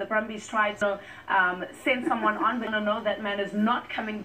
the Brumbies tried know, um, send someone on, but no, no, that man is not coming